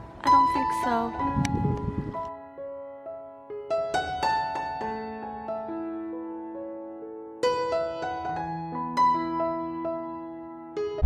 I don't think so.